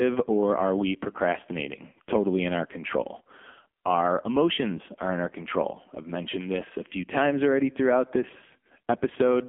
or are we procrastinating? Totally in our control. Our emotions are in our control. I've mentioned this a few times already throughout this episode,